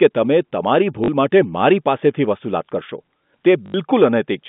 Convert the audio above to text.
કે તમે તમારી ભૂલ માટે મારી પાસેથી વસૂલાત કરશો. તે બિલકુલ અનૈતિક